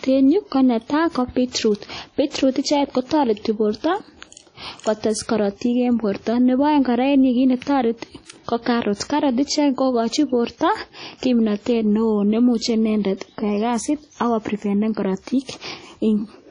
en yuu ko netaa ko bitroot, bitroot icheket kotoreti borto kotes korotik en borto, nebo oeng kora en yuu kiit netoreti ko karit, karot icheket kokochin borto kimnotet neoo nemuche inendet koyai kasit ak ko priventen korotik en